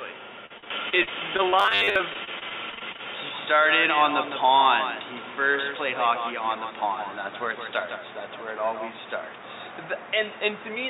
It's the line of... He started on the pond. He first played hockey on the pond, and that's where it starts. That's where it always starts. And, and to me,